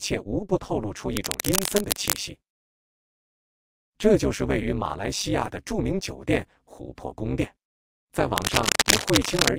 切无不透露出一种阴森的气息。这就是位于马来西亚的著名酒店——琥珀宫殿。在网上，你会轻而